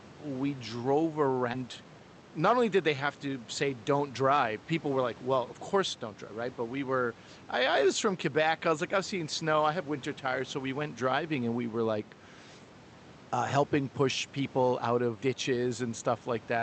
we drove around. Not only did they have to say don't drive, people were like, "Well, of course don't drive," right? But we were. I, I was from Quebec. I was like, I've seen snow. I have winter tires, so we went driving, and we were like uh, helping push people out of ditches and stuff like that.